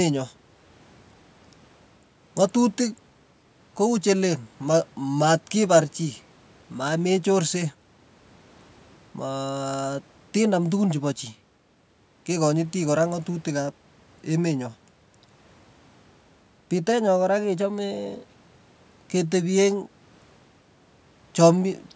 emenyo, ng'atutik ko uu chelen, ma- matkipar chi, mamechorse, aa tinam tukun chepo chii, kekonyiti kora ng'atutik ap emenyo, pitet nyo kora kechame ketepi eng' chomie,